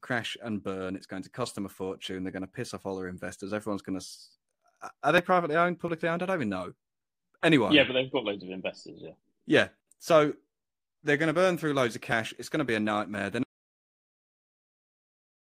crash and burn. It's going to cost them a fortune. They're going to piss off all their investors. Everyone's going to. Are they privately owned, publicly owned? I don't even know. Anyway. Yeah, but they've got loads of investors. Yeah. Yeah. So they're going to burn through loads of cash. It's going to be a nightmare. They're not share